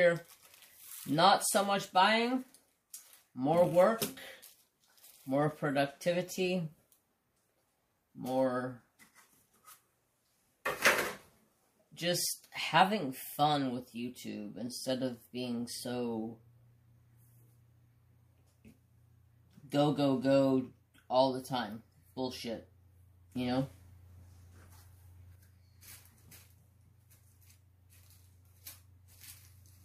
year, not so much buying, more work, more productivity, more just having fun with YouTube instead of being so go, go, go all the time. Bullshit. You know?